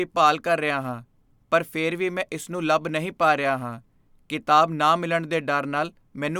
ਭਾਲ ਕਰ ਰਿਹਾ ਹਾਂ ਪਰ ਫਿਰ ਵੀ ਮੈਂ ਇਸ ਨੂੰ ਲੱਭ ਨਹੀਂ ਪਾ ਰਿਹਾ ਹਾਂ। ਕਿਤਾਬ ਨਾ ਮਿਲਣ ਦੇ ਡਰ ਨਾਲ ਮੈਨੂੰ